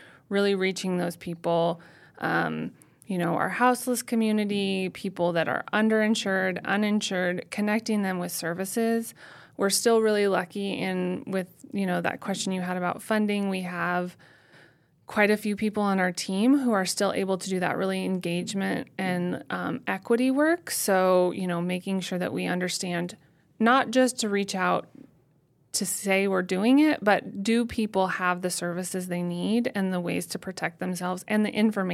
really reaching those people. Um, you know, our houseless community, people that are underinsured, uninsured, connecting them with services. We're still really lucky in with, you know, that question you had about funding. We have quite a few people on our team who are still able to do that really engagement and um, equity work. So, you know, making sure that we understand not just to reach out to say we're doing it, but do people have the services they need and the ways to protect themselves and the information